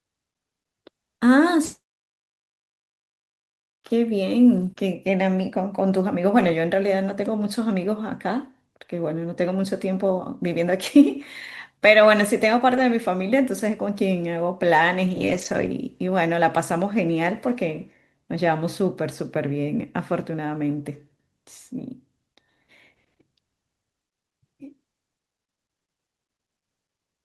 Ah, s- qué bien, que, que en ami- con, con tus amigos. Bueno, yo en realidad no tengo muchos amigos acá, porque bueno, no tengo mucho tiempo viviendo aquí. Pero bueno, sí tengo parte de mi familia, entonces es con quien hago planes y eso. Y, y bueno, la pasamos genial porque nos llevamos súper, súper bien, afortunadamente. Sí.